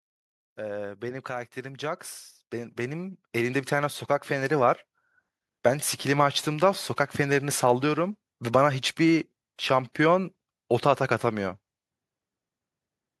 Ee, benim karakterim Jax. Ben- benim elimde bir tane sokak feneri var. Ben skillimi açtığımda sokak fenerini sallıyorum ve bana hiçbir şampiyon ota atak atamıyor.